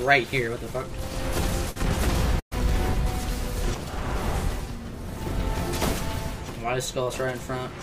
right here. What the fuck? just is Skolas right in front?